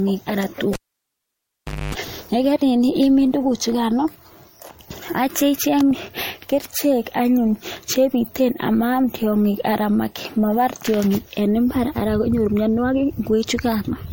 anan tuga ye keing'ot imin tuguchugano ak kityo icheng kerichek anyun chebiten ama am tiong'ik anan mabar tiong'ik en mbar anan konyor mianwogik ngwechugan.